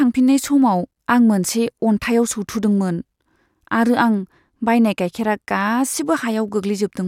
थांफिननाय समाव, आं मोनसे अनथायाव सौथुदोंमोन, आरो आं बायनाय गाइखेरा गासिबो हायाव गोग्लैजोबदोंमोन।